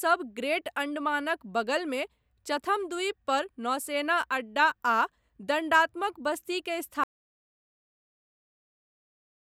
सब ग्रेट अण्डमानक बगलमे चथम द्वीप पर नौसेना अड्डा आ दण्डात्मक बस्ती के स्थापना